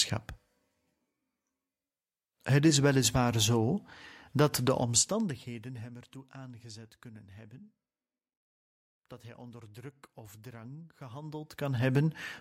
Het is weliswaar zo dat de omstandigheden hem ertoe aangezet kunnen hebben, dat hij onder druk of drang gehandeld kan hebben